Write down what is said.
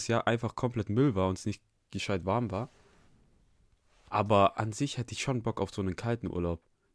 Jahr einfach komplett Müll war und es nicht gescheit warm war. Aber an sich hätte ich schon Bock auf so einen kalten Urlaub.